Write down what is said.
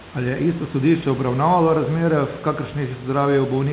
Ali je isto sodišče obravnavalo razmere, v kakršnih zdravijo